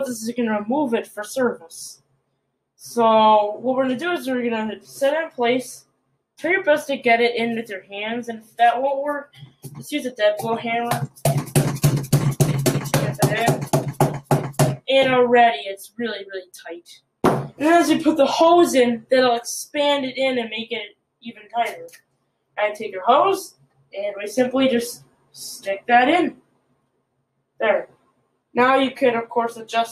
this is you can remove it for service. So what we're going to do is we're going to set it in place. Try your best to get it in with your hands. And if that won't work, just use a dead blow hammer. And already it's really, really tight. And as you put the hose in, that'll expand it in and make it even tighter. I take your hose, and we simply just stick that in. There. Now you can of course adjust